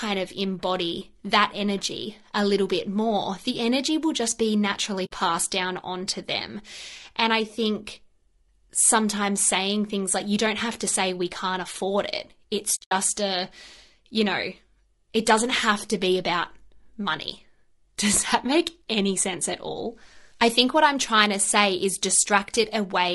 kind of embody that energy a little bit more, the energy will just be naturally passed down onto them. And I think sometimes saying things like, you don't have to say we can't afford it. It's just a, you know, it doesn't have to be about money. Does that make any sense at all? I think what I'm trying to say is distract it away